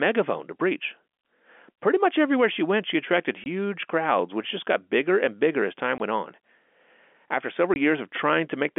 megaphone to preach. Pretty much everywhere she went, she attracted huge crowds, which just got bigger and bigger as time went on. After several years of trying to make the